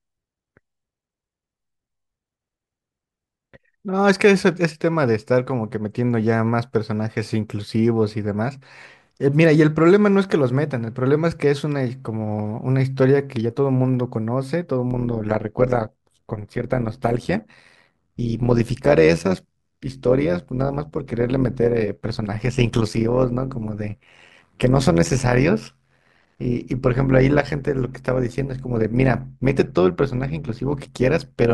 No, es que ese, ese tema de estar como que metiendo ya más personajes inclusivos y demás, Eh, Mira, y el problema no es que los metan, el problema es que es una, hi- como una historia que ya todo el mundo conoce, todo el mundo la recuerda con cierta nostalgia, y modificar esas historias pues, nada más por quererle meter eh, personajes inclusivos, ¿no? Como de que no son necesarios, y, y por ejemplo, ahí la gente lo que estaba diciendo es como de, mira, mete todo el personaje inclusivo que quieras, pero